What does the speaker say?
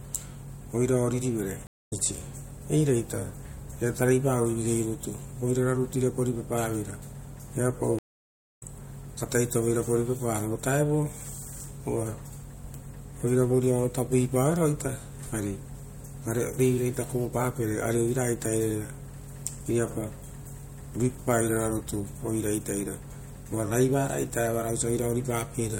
oira ovirivere, eiraita iriaia tarai pavo vigei rutu oirara rutu iriapa ruipapaveira, viapaui kataitoavai irapa riipaparo, vovutao oaia oira voriaro tapo ita ipaora ari reiviraita kovopapere. Ari oira ita eira iria ita era iriapa riipapai oirara rutu oira ita eira, uva raivara ita evara osio oira oripapeira,